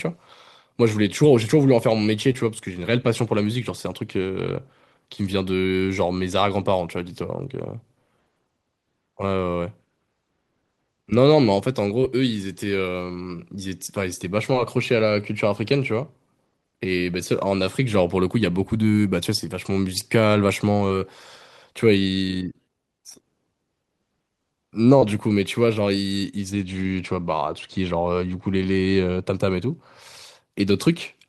tu vois. Moi, je voulais toujours, j'ai toujours voulu en faire mon métier, tu vois, parce que j'ai une réelle passion pour la musique. Genre, c'est un truc euh, qui me vient de genre mes arrière-grands-parents, tu vois, dis-toi. Donc, euh, ouais, ouais, ouais. Non, non, mais en fait, en gros, eux, ils étaient, euh, ils étaient, enfin, ils étaient vachement accrochés à la culture africaine, tu vois. Et bah, tu sais, en Afrique, genre pour le coup, il y a beaucoup de, bah tu vois, c'est vachement musical, vachement, euh, tu vois, ils Non, du coup, mais tu vois, genre, ils, ils faisaient du, tu vois, bah, tout ce qui est genre euh, ukulélé, euh, tam-tam et tout, et d'autres trucs.